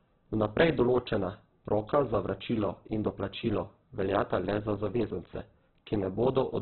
Vnaprej določena roka za vračilo in doplačilo veljata le za zavezance, ki ne bodo